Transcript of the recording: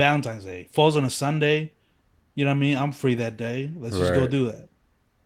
Valentine's Day falls on a Sunday. You know what I mean? I'm free that day. Let's right. just go do that.